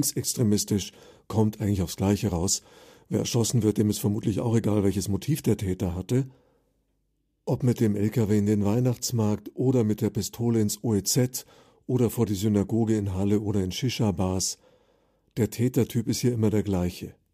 linksextremistisch, kommt eigentlich aufs Gleiche raus. Wer erschossen wird, dem ist vermutlich auch egal, welches Motiv der Täter hatte. Ob mit dem LKW in den Weihnachtsmarkt oder mit der Pistole ins OEZ oder vor die Synagoge in Halle oder in Shisha-Bars, der Tätertyp ist hier immer der gleiche.